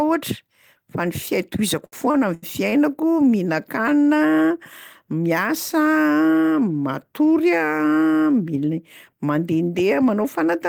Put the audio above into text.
matahotra. Fa ny fiai- tohizako foana ny fiainako, mihinan-kanina aho a, miasa aho a, matory aho a, mil- mandehandeha manao